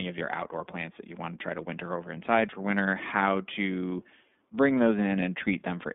of your outdoor plants that you want to try to winter over inside for winter, how to bring those in and treat them for